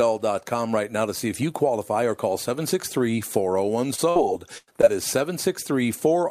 chrislindahl.com right now to see if you qualify or call 763 401 SOLD. That is 763